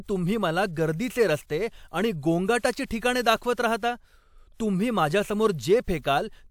तुम्ही मला गर्दीचे रस्ते आणि गोंगाटाची ठिकाणे दाखवत राहता. तुम्ही माझ्यासमोर जे फेकाल